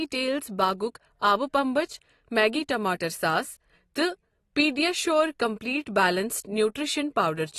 tells باغُک آبہٕ پنٛبچھ میگی ٹماٹر ساس تہٕ PediaSure complete balanced nutrition powder